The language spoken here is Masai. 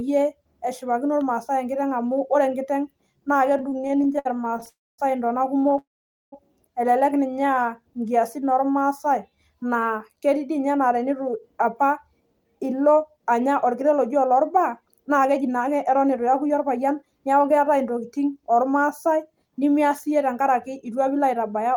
kedungie irmaasae enkiteng ntona kumok, kelelek ninye aaa nkiasin orkuak pee eitabari orkeretii